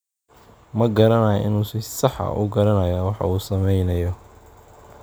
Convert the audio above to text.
ma garanayo inuu si sax ah u garanayay waxa uu samaynayo.